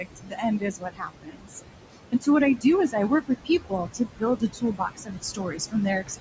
the end is what happens. And so, what I do is I work with people to build a toolbox of stories from their